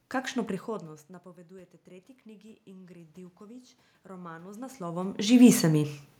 Kakšno prihodnost napovedujete tretji knjigi Ingrid Divković, romanu z naslovom Živi se mi?